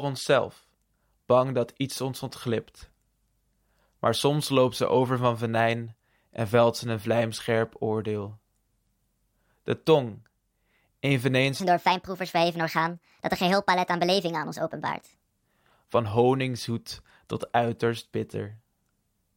onszelf, bang dat iets ons ontglipt. Maar soms loopt ze over van venijn en velt ze een vlijmscherp oordeel. De tong, eveneens een door fijnproevers verheven orgaan dat een geheel palet aan belevingen aan ons openbaart. Van honingzoet tot uiterst bitter.